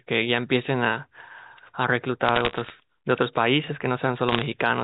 que ya empiecen a, a reclutar otros, de otros países que no sean solo mexicanos